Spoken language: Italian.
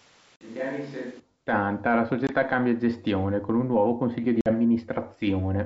Negli anni Settanta la Società cambia gestione, con un nuovo consiglio di amministrazione.